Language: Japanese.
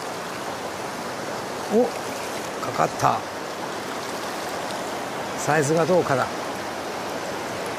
おかかったサイズがどうかだ